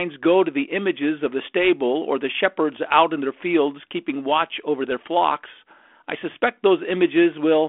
go to the images of the stable or the shepherds out in their fields keeping watch over their flocks. I suspect those images will